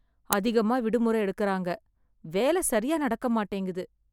அதிகமா விடுமுறை எடுக்குறாங்க. வேல சரியா நடக்க மாட்டேங்குது.